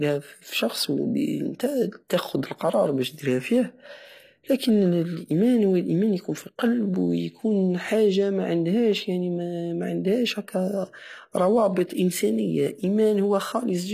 فيوشخص ونتا تاخد قرار بش ريرها فيه لكن الايمان هو ايمان يكون في القلب ويكون حاجة معندهاش معندهاش هكا روابط انسانية الايمان هو خلص